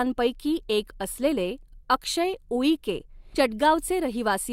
एक असलेले अक्षय ऊईके चटगावचे रहिवासी